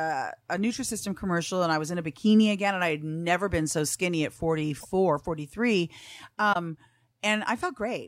a, a Nutrisystem commercial, and I was in a bikini again, and I had never been so skinny at 44, 43. Um, and I felt great.